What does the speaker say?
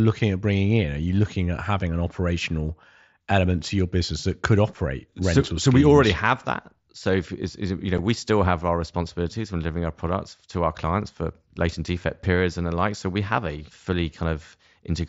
looking at bringing in? Are you looking at having an operation? operational element to your business that could operate rental. So, so we already have that. So if, is, is, you know we still have our responsibilities when delivering our products to our clients for latent defect periods and the like. So we have a fully kind of